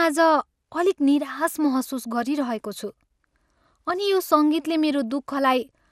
आज अलिक निराश महसुस गरिरहेको छु अनि यो सङ्गीतले मेरो दुःखलाई